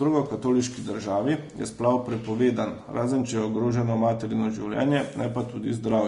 strogo katoliški državi, je splav prepovedan, razen če je ogroženo materino življenje, ne pa tudi zdravje.